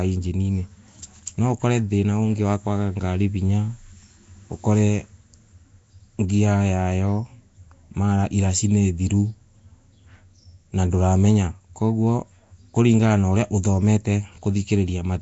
injininay nwa okore thina ongay wa kwoga ngari vinya, okore ngia yay o mara iraci nithiru na ndoramenya, kaguo kuringana uria othome kuthikararia